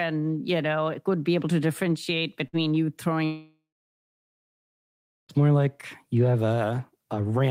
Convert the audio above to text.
and, you know, it would be able to differentiate between you throwing it's more like you have a, a ramp